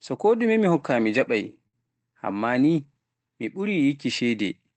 So koo ɗume mi hokkaa mi jaɓay, ammaa ni, mi ɓurii yikki ceede